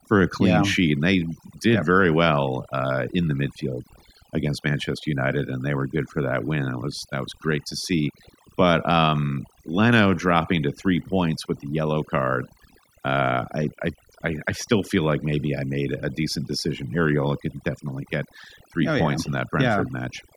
for a clean yeah. sheet, and they did very well uh, in the midfield against Manchester United, and they were good for that win. That was that was great to see. But um, Leno dropping to three points with the yellow card, uh, I, I I, I, still feel like maybe I made a decent decision. Areola could definitely get three oh, points yeah. in that Brentford yeah. match.